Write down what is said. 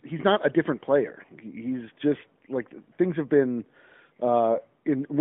He's not a different player. He's just like things have been. Uh, in when